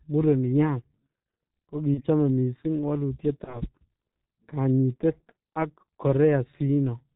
muren Yun kokichame missing walutyetab kaanyiitet ak Korea siino